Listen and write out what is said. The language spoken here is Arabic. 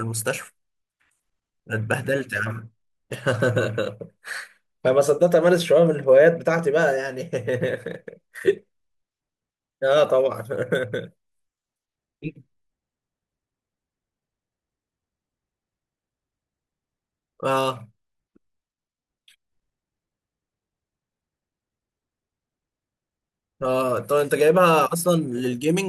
المستشفى اتبهدلت يا عم فما صدقت امارس شويه من الهوايات بتاعتي بقى يعني اه طبعا اه اه طب انت جايبها اصلا للجيمنج